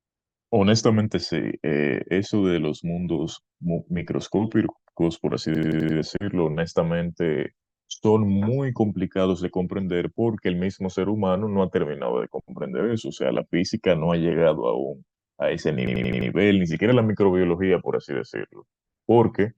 Honestamente, sí, eh, eso de los mundos mu- microscópicos, por así decirlo, honestamente, son muy complicados de comprender porque el mismo ser humano no ha terminado de comprender eso, o sea, la física no ha llegado aún a ese nivel, ni siquiera la microbiología, por así decirlo, porque